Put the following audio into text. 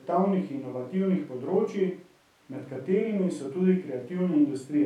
obetavnih inovativnih področij, med katerimi so tudi kreativne industrije.